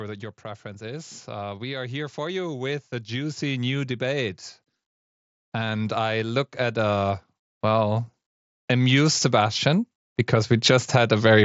the, your preference is, uh, we are here for you with a juicy new debate. And I look at a, uh, well, amused Sebastian because we just had a very